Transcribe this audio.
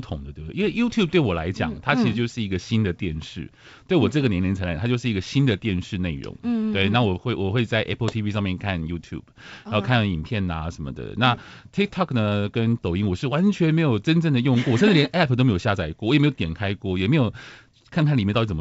同的，对不对？因为 YouTube 对我来讲，它其实就是一个新的电视，对我这个年龄层来讲，它就是一个新的电视内容。嗯，对。那我会，我会在 Apple TV 上面看 YouTube，然后看影片呐什么的。那 TikTok 呢，跟抖音，我是完全没有真正的用过，甚至连 App 都没有下载过，我也没有点开过，也没有。看看里面到底怎么